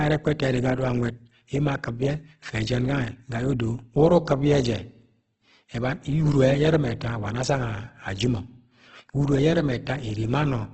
ayẹnẹ are ẹkpẹto ayọ o re ga dọng nwed, emo akɨp yẹ fe jẹn gangẹ ga yẹ odo wẹ uru ukɨp yẹ jẹ, uru yẹ ẹrɨma e̱ta wa nọ asana aji-mọ uru ẹ yẹ e̱rɨma e̱ta ere ma no.